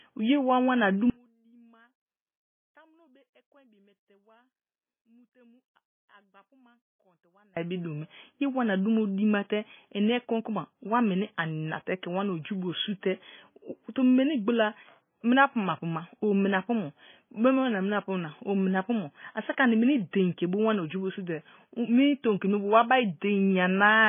Ye wa wana duma nai be dumo ye wana duno dima te ime ek wen ku-ma wa meni ani nate ke mala na oje bu sute tomi weni gbola mina apu ma pu ma owu mina pu mo, mibo na mina apu owu mina pu mo ani saki anr meni dein ke bo wana oju bu su te me ton kini mue bu wa bai dein